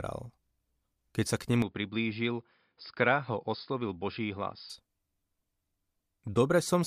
Keď sa k nemu priblížil, skrá ho oslovil Boží hlas. Dobre som